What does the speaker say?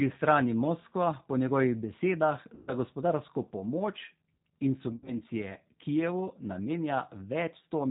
strani Moskva po njegovih besedah gospodarsko pomoč in subvencije Kijevu namenja več sto